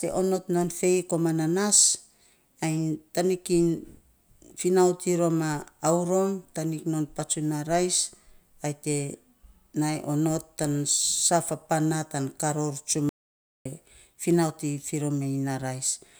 te onot non fei komana nas ainy tanik iny finaut iny rom a aurom tanik non patsu na rais ai te nainy onot tan sav a pan na tan karor tsumani finaut iny fi roma nyi na rais.